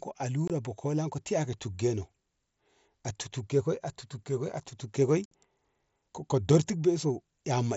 alura bo kola ko tiyya ne tiggeno a tutug gekoi a tutug gekoi ka koi durti be i soi amma